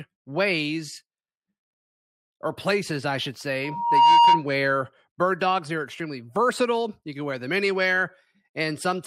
ways or places, I should say, that you can wear bird dogs. They're extremely versatile. You can wear them anywhere. And